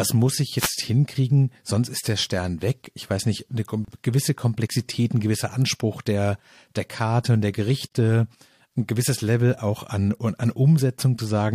das muss ich jetzt hinkriegen, sonst ist der Stern weg. Ich weiß nicht, eine gewisse Komplexität, ein gewisser Anspruch der, der Karte und der Gerichte, ein gewisses Level auch an, an Umsetzung zu sagen,